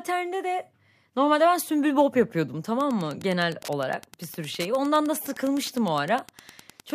paternde de Normalde ben sümbül bob yapıyordum tamam mı genel olarak bir sürü şeyi. Ondan da sıkılmıştım o ara.